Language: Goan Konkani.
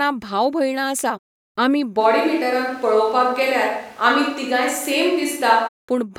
भांव भयणां आसा आमी बोडी मिटरान पळोवपाक गेल्यार आमी तिगांय सेम दिसता पूण